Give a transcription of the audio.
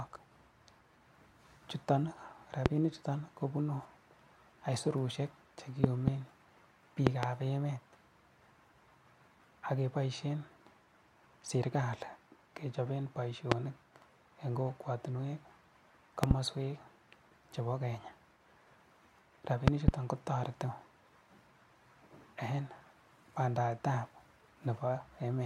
Rapinichuto kobunu aisurushiek che kiumen biikab emet ake poishen sirikali kechopen boisionik eng kokwatinwek, komaswek chebo Kenya. Rapinichuto kotoreti eng bandaptai nebo emet